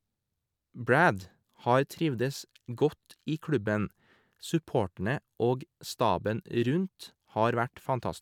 Brad har trivdes godt i klubben, supporterne og staben rundt har vært